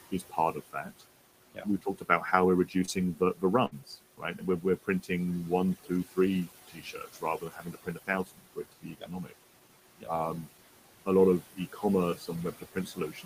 is part of that. Yeah. We talked about how we're reducing the, the runs, right? We're, we're printing one, two, three t-shirts rather than having to print a thousand for it to be economic. Yeah. yeah. Um, a lot of e-commerce and web to print solutions are going